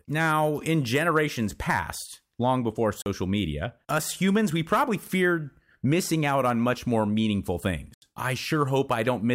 Now, in generations past, long before social media, us humans, we probably feared missing out on much more meaningful things. I sure hope I don't miss